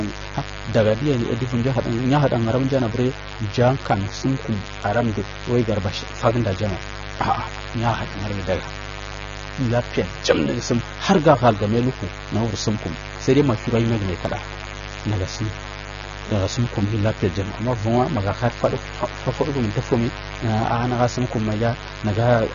daga duyu adivu yu ahura ցarmal aburi mji akan sum kum ara mji mal wai ցadubari fagudamai a a yu aharagarmal lapiya jam guda ja harga hal gamai aluhu mji iviri sum kum kadawa ama uvun mau akairi fa fodukumi nagu a sum kumai ja a nagu